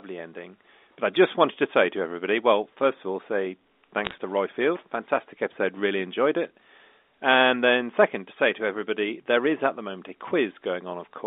ending, but I just wanted to say to everybody well, first of all, say thanks to Roifield. Fantastic episode, really enjoyed it. And then, second, to say to everybody, there is at the moment a quiz going on, of